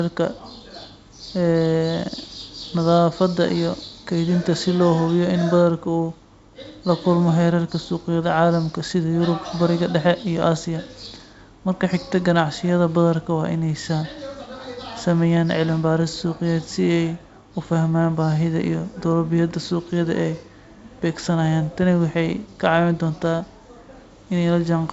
caafimaad, nadaafad iyo tayo ee ay dhigaan suuqyada caalamiga ah, gaar ahaan Yurub, Bariga Dhexe iyo Aasiya, isla markaana ka faa’iideystaan heshiisyada ganacsi ee gobolka, waxayna